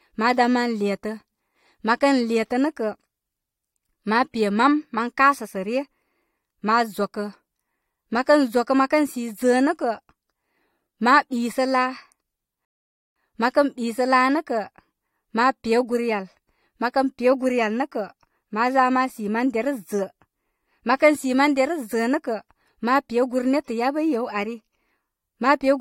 ma dan ma letə ma kən letə nə kə, ma pe mam ma kasə sə ryə ma joko mə kə jokə məkən sa zəə' nə kə, ma ɓisə laa mə kə ɓisə laa nə kə pe gur yal mə kə pe gur yal nə' kə, ma za ma si man derə zəə mə kən si man derə zəə mi kə' ma pe gur netə yabə i yew ari ma pe